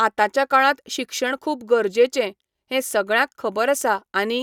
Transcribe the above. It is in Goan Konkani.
आतांच्या काळांत शिक्षण खूब गरजेचें, हें सगळ्यांक खबर आसा आनी